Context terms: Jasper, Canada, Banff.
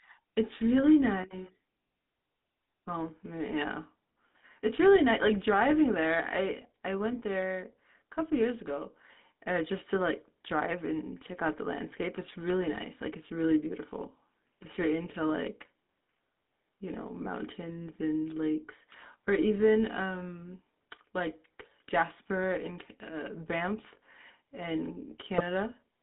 It's really nice. Well, mm, yeah. It's really nice. Like driving there, I I went there a couple years ago, uh, just to like drive and check out the landscape. It's really nice. Like it's really beautiful. If you're into like you know, mountains and lakes, or even um, like Jasper in uh, Banff in Canada.